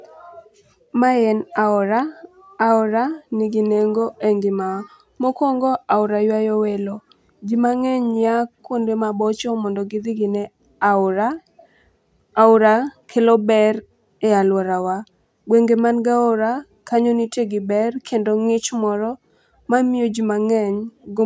Mae en aora, aora nigi nengo e ngimawa. Mokwongo aora ywayo welo ,jii mang'eny yaa kuonde mabocho mondo gidhi gine oara. Aora kelo ber e aluorawa. Gwenge man gaora kanyo nitie gi ber kendo ng'ich moro mamiyo jii mang'eny gombo